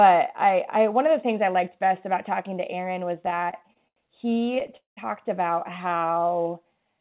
But I, I, one of the things I liked best about talking to Eron was that he talked about how